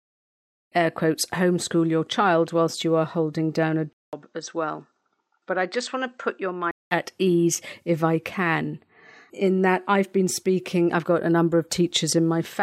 air quotes homeschool your child whilst you are holding down a job as well. But I just want to put your mind at ease if I can. In that, I've been speaking, I've got a number of teachers in my